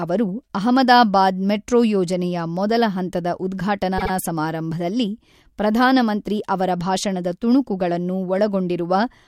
ಅವರು ಅಹಮದಾಬಾದ್ ಮೆಟ್ರೋ ಯೋಜನೆಯ ಮೊದಲ ಹಂತದ ಉದ್ಘಾಟನಾ ಸಮಾರಂಭದಲ್ಲಿ ಪ್ರಧಾನಮಂತ್ರಿ ಅವರ ಭಾಷಣದ ತುಣುಕುಗಳನ್ನು ಒಳಗೊಂಡಿರುವ